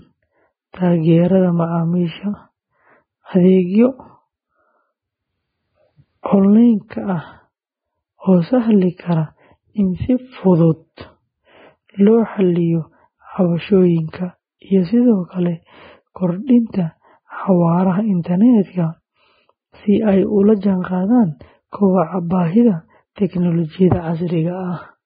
taageerada macaamiisha, adeegyo onlineka ah oo sahli kara in si fudud loo xalliyo cabashooyinka, iyo sidoo kale kordhinta xawaaraha internetka si ay ula jaanqaadaan kobaca baahida tignoolajiyada casriga ah,